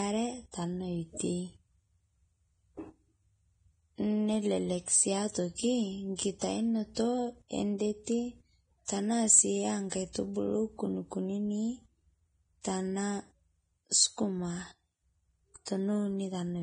nkare tena oitoi. Nelelek sii aitoki nkitayunoto endetie tanaa sii aa nkaitubulu kunini kunini tanaa sukuma, taneuni tena